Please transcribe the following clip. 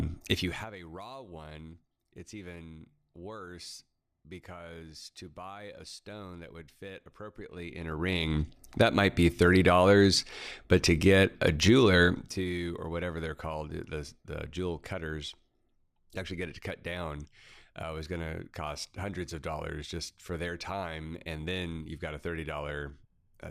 if you have a raw one, it's even worse because to buy a stone that would fit appropriately in a ring, that might be $30. But to get a jeweler to, or whatever they're called, the, the jewel cutters, actually get it to cut down uh, was going to cost hundreds of dollars just for their time. And then you've got a $30 uh,